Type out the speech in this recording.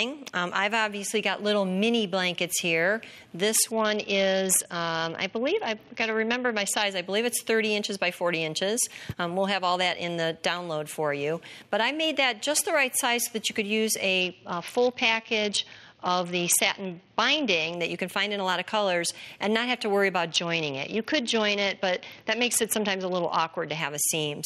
Um, I've obviously got little mini blankets here. This one is, um, I believe, I've got to remember my size. I believe it's 30 inches by 40 inches. Um, we'll have all that in the download for you. But I made that just the right size so that you could use a, a full package of the satin binding that you can find in a lot of colors and not have to worry about joining it. You could join it, but that makes it sometimes a little awkward to have a seam.